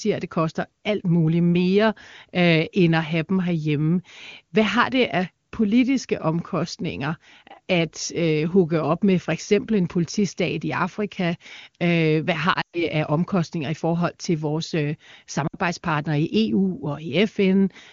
at det koster alt muligt mere, øh, end at have dem herhjemme. Hvad har det af politiske omkostninger? at øh, hugge op med for eksempel en politistat i Afrika? Øh, hvad har det af omkostninger i forhold til vores øh, samarbejdspartnere i EU og i FN,